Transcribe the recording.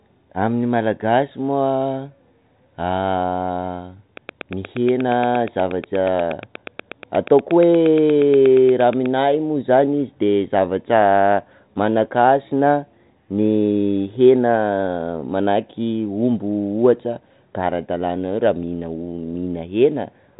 Amin'ny Malagasy moa, ny hena zavatra ataoko hoe, raha aminahy moa zany izy de zavatra mana-kasina ny hena manahaka omby ohatra, ara-dalana raha mina- mihina hena,